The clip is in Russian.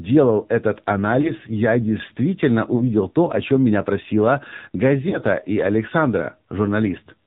делал этот анализ, я действительно увидел то, о чем меня просила газета и Александра, журналист.